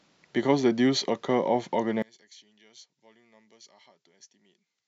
because the deals occur off organised exchanges volume numbers are hard to estimate